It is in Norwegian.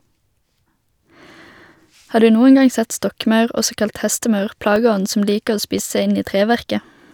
Har du noen gang sett stokkmaur, også kalt hestemaur, plageånden som liker å spise seg inn i treverket?